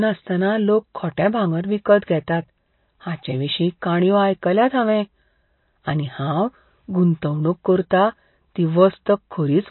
नासतना लोक खोटे भांगर विकत घेतात हाचे विशीं काणयो आयकल्यात हांवें, आनी हांव गुंतवणूक करता ती वस्त खरीच